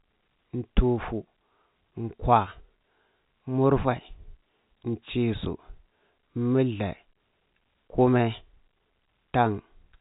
ntufu, nkwa, murfaa, nchisu, multhae, kumae, tan,